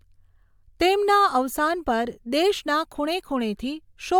તેમના અવસાન પર દેશના ખૂણે ખૂણેથી